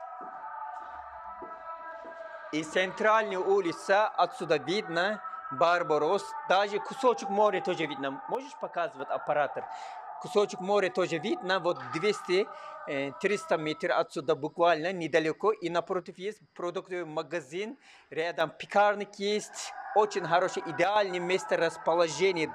И центральная улица, отсюда видно Барбарос. Даже кусочек моря тоже видно. Можешь показывать аппаратор? Кусочек моря тоже видно. Вот 200-300 э, метров отсюда буквально недалеко. И напротив есть продуктовый магазин. Рядом пекарник есть. Очень хороший, идеальный месторасположение,